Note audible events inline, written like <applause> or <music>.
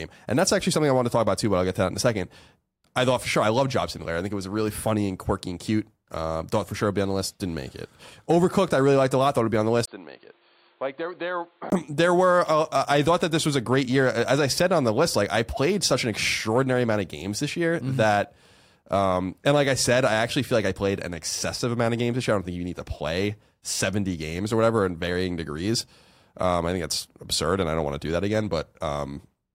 game. And that's actually something I want to talk about too, but I'll get to that in a second. I thought for sure, I love Job Simulator. I think it was really funny and quirky and cute. Uh, thought for sure it'd be on the list, didn't make it. Overcooked, I really liked a lot. Thought it'd be on the list, didn't make it. Like there, there, <clears throat> there were. Uh, I thought that this was a great year. As I said on the list, like I played such an extraordinary amount of games this year mm-hmm. that, um, and like I said, I actually feel like I played an excessive amount of games this year. I don't think you need to play seventy games or whatever in varying degrees. Um, I think that's absurd, and I don't want to do that again. But um,